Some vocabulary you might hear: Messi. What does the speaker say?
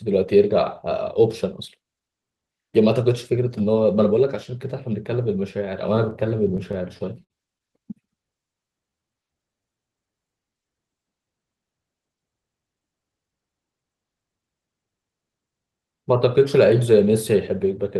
دلوقتي يرجع اوبشن اصلا يعني ما اعتقدش فكره ان هو ما انا بقول لك عشان كده احنا بنتكلم بالمشاعر او انا بتكلم بالمشاعر شويه ما اعتقدش لعيب زي ميسي هيحب يبقى